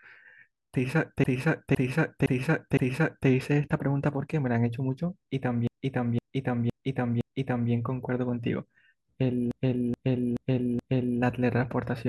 Te hice, te hice esta pregunta porque me la han hecho mucho y también concuerdo contigo. El- La teletransportación